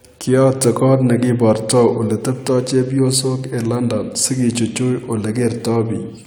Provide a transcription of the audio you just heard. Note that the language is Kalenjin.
Kiyate Got negibartoi ole teptoi chepiosyok eng London sigechuchui ole kertoi bik